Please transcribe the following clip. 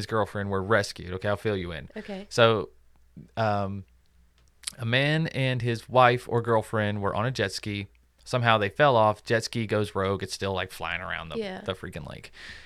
girlfriend were rescued. Okay, I'll fill you in. Okay. So, um, a man and his wife or girlfriend were on a jet ski. Somehow they fell off. Jet ski goes rogue. It's still like flying around the, yeah. the freaking lake.